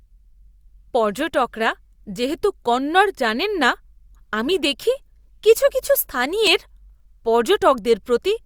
পর্যটকরা যেহেতু কন্নড় জানেন না, আমি দেখি কিছু কিছু স্থানীয়ের পর্যটকদের প্রতি